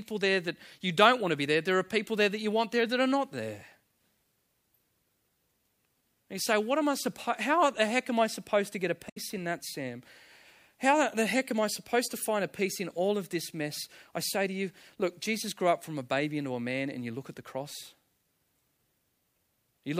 there that you don't want to be there. There are people there that you want there that are not there. And you say, what am I supposed, how the heck am I supposed to get a peace in that, Sam? How the heck am I supposed to find a peace in all of this mess? I say to you, look, Jesus grew up from a baby into a man, and you look at the cross you